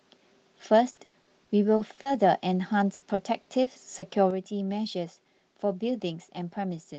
first we will further enhance protective security measures for buildings and premises